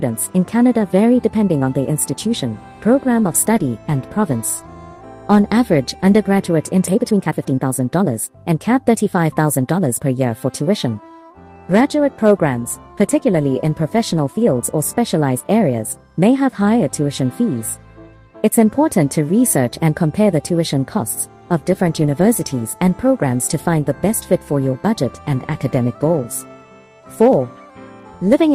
students in Canada vary depending on the institution, program of study, and province. On average, undergraduate international pay between CAD $15,000 and CAD $35,000 per year for tuition. Graduate programs, particularly in professional fields or specialized areas, may have higher tuition fees. It's important to research and compare the tuition costs of different universities and programs to find the best fit for your budget and academic goals. 4. Living